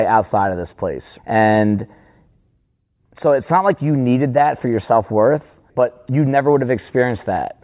outside of this place. And so it's not like you needed that for your self worth, but you never would have experienced that